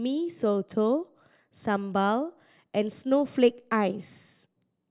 Mee Soto sambal and snowflake ice